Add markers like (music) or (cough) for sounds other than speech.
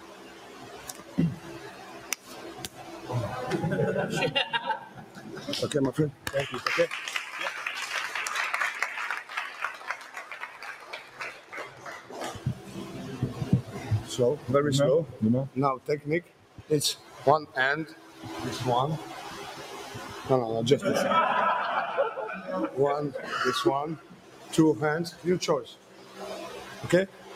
(laughs) okay, my friend. Thank you. Okay. slow. Very slow. Now technique. It's one hand. This one. No, no, no, just this. (laughs) one, this one, two hands, your choice. Okay?